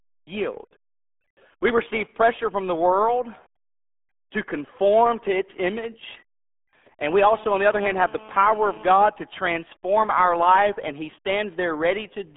Yield. We receive pressure from the world to conform to its image. And we also, on the other hand, have the power of God to transform our life, and He stands there ready to